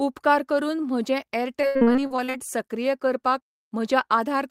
उपकार करून म्हजें एअरटेल मनी वॉलेट सक्रिय करपाक म्हज्या आधार